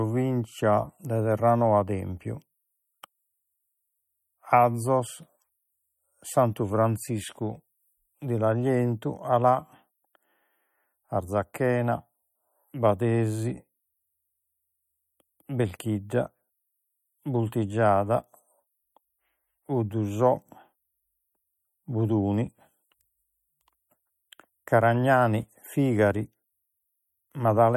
Provinzia de Terranoa Tempiu, Azzos Santu Franciscu di l'Aglientu Alà Arzachena Badesi Belchidda Bultiggjata 'Uddusò Buduni Caragnani Fìgari Madalena